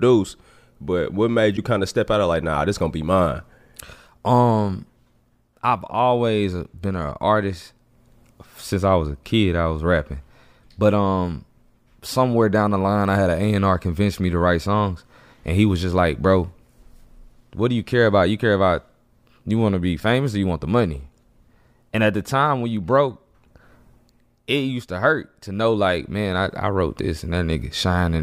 produce, but what made you kind of step out of like, nah, this gonna be mine? Um, I've always been an artist since I was a kid. I was rapping, but um, somewhere down the line, I had an A&R convince me to write songs, and he was just like, "Bro, what do you care about? You care about you want to be famous or you want the money?" And at the time when you broke, it used to hurt to know like, man, I, I wrote this and that nigga shining